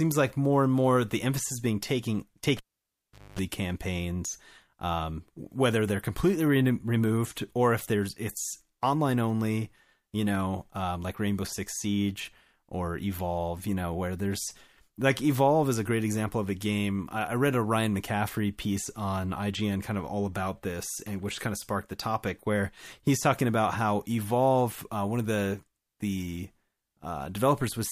seems like more and more the emphasis being taken taken the campaigns, um, whether they're completely re- removed or if there's it's online only. You know, um, like Rainbow Six Siege or Evolve, you know, where there's like Evolve is a great example of a game. I, read a Ryan McCaffrey piece on IGN kind of all about this, and which kind of sparked the topic where he's talking about how Evolve, uh, one of the the uh, developers was